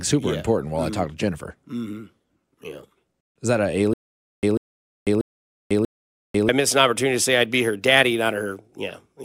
super yeah. important while mm-hmm. I talk to Jennifer. Mm-hmm. Yeah. Is that an alias I missed an opportunity to say I'd be her daddy, not her. Yeah,